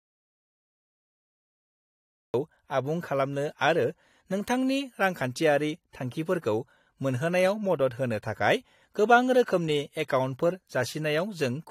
आबुं खालामनो आरो नोंथांनि रांखान्थियारि थांखिफोरखौ मोनहोनायाव मदद होनो थाखाय गोबां रोखोमनि एकाउन्टफोर जासिनायाव जों